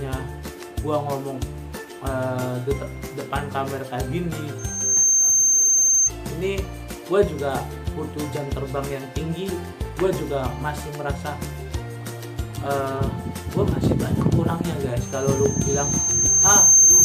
gua ngomong uh, depan kamera kayak gini susah bener guys ini gua juga butuh jam terbang yang tinggi gua juga masih merasa uh, gua masih banyak kurangnya guys kalau lu bilang ah lu